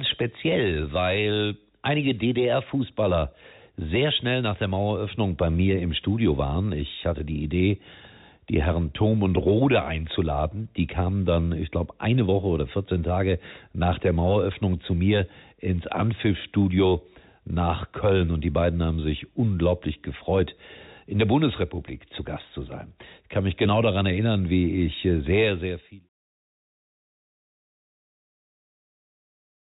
speziell, weil einige DDR-Fußballer sehr schnell nach der Maueröffnung bei mir im Studio waren. Ich hatte die Idee, die Herren Thom und Rode einzuladen. Die kamen dann, ich glaube, eine Woche oder 14 Tage nach der Maueröffnung zu mir ins Anpfiff-Studio nach Köln. Und die beiden haben sich unglaublich gefreut, in der Bundesrepublik zu Gast zu sein. Ich kann mich genau daran erinnern, wie ich äh, sehr, sehr viele Bücher in meinem äh, Chefregal stehen hatte.